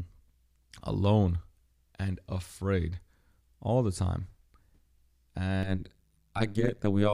alone and afraid all the time. And I get that we